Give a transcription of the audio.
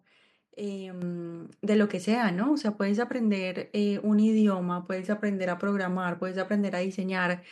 em, de lo que sea, ¿no? O sea, puedes aprender eh, un idioma, puedes aprender a programar, puedes aprender a diseñar,